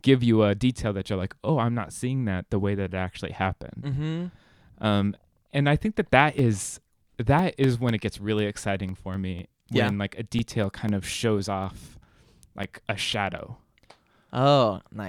give you a detail that you're like, oh, I'm not seeing that the way that it actually happened. Mm-hmm. Um, and I think that that is that is when it gets really exciting for me when yeah. like a detail kind of shows off like a shadow. Oh,